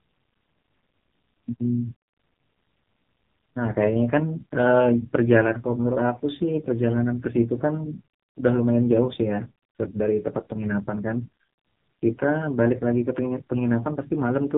Hmm. Nah, kayaknya kan eh, perjalanan kalau menurut aku sih perjalanan ke situ kan udah lumayan jauh sih ya ke- dari tempat penginapan kan. Kita balik lagi ke pengin- penginapan pasti malam